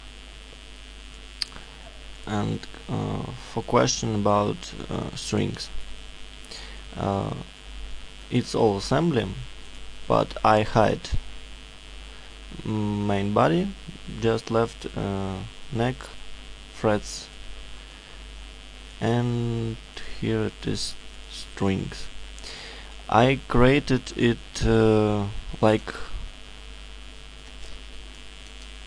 And uh, for question about uh, strings. Uh, it's all assembly, but I hide main body, just left uh, neck, frets, and here it is strings. I created it uh, like